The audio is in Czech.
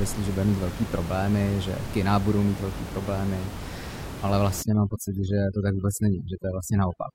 že bude mít velký problémy, že kina budou mít velký problémy, ale vlastně mám pocit, že to tak vůbec není, že to je vlastně naopak,